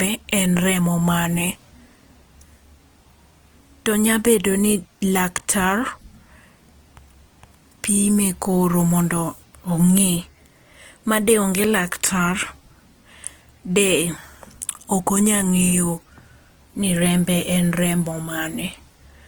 en remo mane to nya bedo ni laktar pime koro mondo ong'e. Made onge laktar de ok onya ng'eyo ni rembe en remo mane.